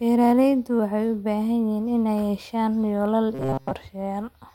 Beeralayda waxay u baahan yihiin inay yeeshaan yoolal iyo qorshayaal.